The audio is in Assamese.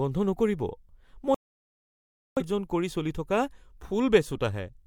বন্ধ নকৰিব। মই উপাৰ্জন কৰি চলি থকা ফুল বেচোঁতাহে।